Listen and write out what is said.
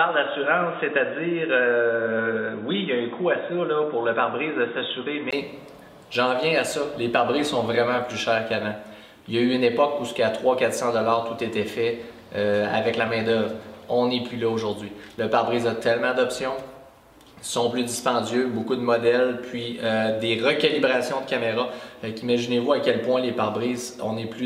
parle d'assurance, c'est-à-dire, euh, oui, il y a un coût à ça pour le pare-brise de s'assurer, mais j'en viens à ça. Les pare-brises sont vraiment plus chers qu'avant. Il y a eu une époque où, à 300-400 tout était fait euh, avec la main-d'œuvre on n'est plus là aujourd'hui. Le pare-brise a tellement d'options, sont plus dispendieux, beaucoup de modèles, puis euh, des recalibrations de caméras. Imaginez-vous à quel point les pare-brises, on n'est plus